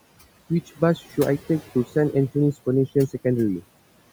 which bus should I take to Saint Anthony's Canossian Secondary